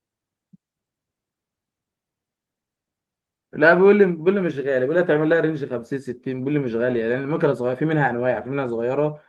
لا بيقول لي بيقول لي مش غالي بيقول لي تعمل لها رينج 50 60 بيقول لي مش غاليه لان المكنه صغيره في منها انواع في منها صغيره